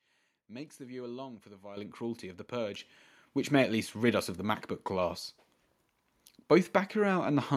makes the viewer long for the violent cruelty of the Purge, which may at least rid us of the MacBook class. Both Bacurau and The Hunt